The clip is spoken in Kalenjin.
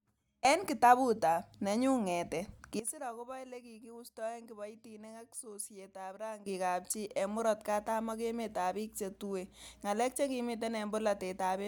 En kitabutab 'Nenyun ng'etet'Kisir agobo ele kikiusto en kiboitinikyik ak sosietab rangikab chii en Murot Katam en emetab bik che tuen, Ngalek chemiten en polotet ab